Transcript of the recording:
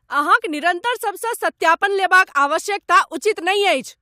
अहाँक निरन्तर सभसँ सत्यापन लेबाक आवश्यकता उचित नहि अछि।